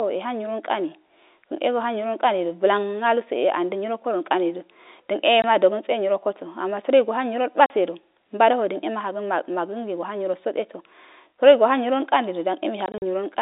yehan nyiroin kam gan e so han nyironkanido ban aduso e anda nyirrokodo ralnkanido dan e madogərtse nyrrokoso ama sərogi gohan nyirobasesedu inbadongo mahagan magəgəngi go horn nyan sotseso serogi sohan nyiroinkanido dan e mei hagən nyirrolnkan